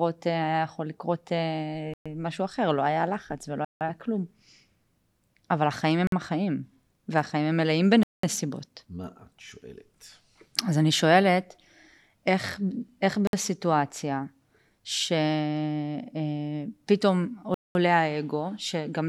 אחרות אה, היה יכול לקרות אה, משהו אחר, לא היה לחץ ולא היה כלום. אבל החיים הם החיים, והחיים הם מלאים בנסיבות. מה את שואלת? אז אני שואלת, איך, איך בסיטואציה שפתאום אה, עולה האגו, שגם